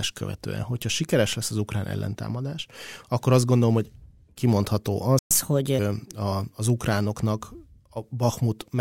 követően. Hogyha sikeres lesz az ukrán ellentámadás, akkor azt gondolom, hogy kimondható az, hogy az ukránoknak a Bachmut